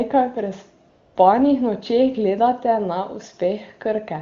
nekaj prespanih nočeh gledate na uspeh Krke?